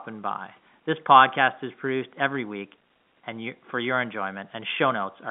by. This podcast is produced every week and you, for your enjoyment, and show notes are